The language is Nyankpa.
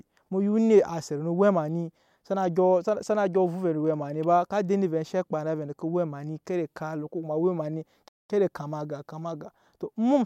mu ya onet a set no owɛma ni xsana dyɔ vɛ ovɛ na ni ba ka de ni vɛ enshɛ kpa na vɛ endeke owɛma ni tere ekap alum ko kuma owɛma ni tere kama aga kama aga tɔ emu mu